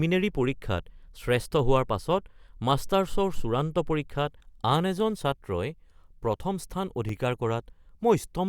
preliminary পৰীক্ষাত শ্ৰেষ্ঠ হোৱাৰ পাছত মাষ্টাৰছৰ চূড়ান্ত পৰীক্ষাত আন এজন ছাত্ৰই প্ৰথম স্থান অধিকাৰ কৰাত মই